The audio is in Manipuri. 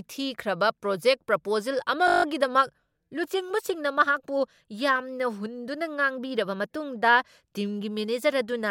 ꯃꯥꯏꯊꯤꯈ꯭ꯔꯕ ꯄ꯭ꯔꯣꯖꯦꯛ ꯄ꯭ꯔꯄꯣꯖꯦꯜ ꯑꯃꯒꯤꯗꯃꯛ ꯂꯨꯆꯤꯡꯕꯁꯤꯡꯅ ꯃꯍꯥꯛꯄꯨ ꯌꯥꯝꯅ ꯍꯨꯟꯗꯨꯅ ꯉꯥꯡꯕꯤꯔꯕ ꯃꯇꯨꯡꯗ ꯇꯤꯝꯒꯤ ꯃꯦꯅꯦꯖꯔ ꯑꯗꯨꯅ